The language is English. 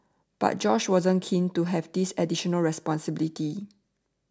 but Josh wasn't keen to have this additional responsibility